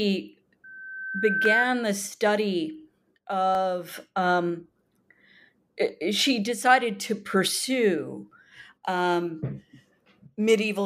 began the study of, um, she decided to pursue. Um, medieval